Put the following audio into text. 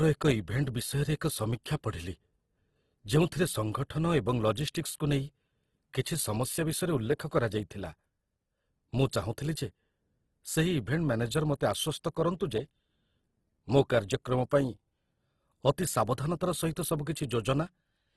ଏକ ଇଭେଣ୍ଟ ବିଷୟରେ ଏକ ସମୀକ୍ଷା ପଢ଼ିଲି ଯେଉଁଥିରେ ସଙ୍ଗଠନ ଏବଂ ଲଜିଷ୍ଟିକ୍ସକୁ ନେଇ କିଛି ସମସ୍ୟା ବିଷୟରେ ଉଲ୍ଲେଖ କରାଯାଇଥିଲା ମୁଁ ଚାହୁଁଥିଲି ଯେ ସେହି ଇଭେଣ୍ଟ ମ୍ୟାନେଜର୍ ମୋତେ ଆଶ୍ୱସ୍ତ କରନ୍ତୁ ଯେ ମୋ କାର୍ଯ୍ୟକ୍ରମ ପାଇଁ ଅତି ସାବଧାନତାର ସହିତ ସବୁକିଛି ଯୋଜନା